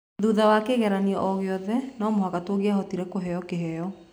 Thutha wa kĩgeranio o gĩothe, no mũhaka tũngĩahotire kũheo kĩheo